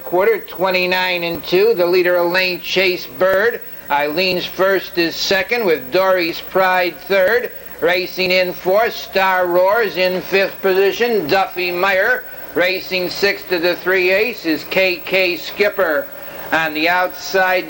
quarter, 29 and 2. The leader, Elaine Chase Bird. Eileen's first is second, with Dory's Pride third. Racing in fourth, Star Roars in fifth position, Duffy Meyer. Racing sixth to the three ace is KK Skipper. On the outside,